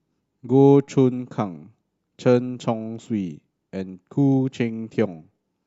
Goh Choon Kang Chen Chong Swee and Khoo Cheng Tiong